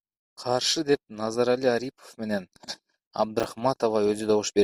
Каршы деп Назарали Арипов менен Абдрахматова өзү добуш